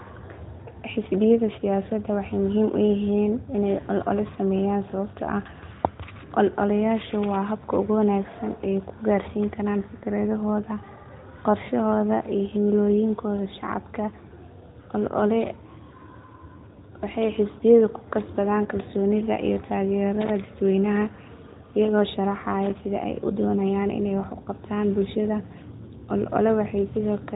Xisbiyada siyaasadda waxay muhiim u yihiin inay olole sameeyaan sababtoo ah ololeyaashu waa habka ugu wanaagsan ee ay ku gaarsiin karaan fikradahooda, qorshahooda, iyo himilooyinkooda shacabka. Olole waxay xisbiyadu ku kasbadaan kalsoonida iyo taageerada dadweynaha iyagoo sharaxaya sida ay u doonayaan inay wax u qabtaan bulshada. Olole waxay sidoo